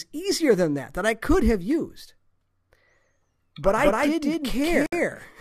easier than that that I could have used. But I didn't care.